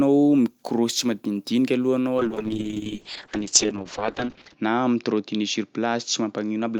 anao mikrôsy tsimadinidinika aloha anao alohan'ny anetsehanao vatana na mi-trotine sur place tsy mampagnino aby